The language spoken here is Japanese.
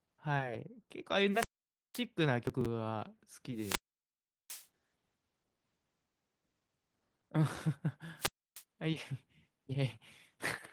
はい。結構ああいうックな曲は好きあ、いえ、いえ。